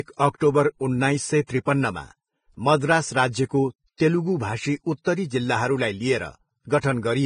एक अक्टोबर उन्नाइस सय त्रिपन्नमा मद्रास राज्यको तेलुगुभाषी उत्तरी जिल्लाहरूलाई लिएर गठन